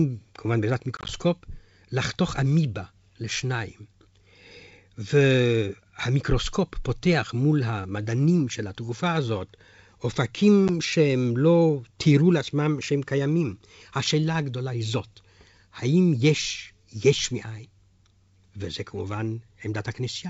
כמובן בעזרת מיקרוסקופ, לחתוך אמיבה לשניים. והמיקרוסקופ פותח מול המדענים של התקופה הזאת אופקים שהם לא תיארו לעצמם שהם קיימים. השאלה הגדולה היא זאת, האם יש יש מאין? וזה כמובן עמדת הכנסייה,